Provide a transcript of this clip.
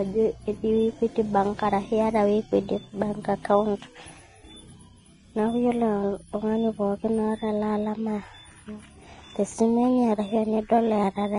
ajo etii equity bank arashu iyata equity bank account neeku yiolo oltung'ani pooki oota ele alama tesimu enye arashu idol eeta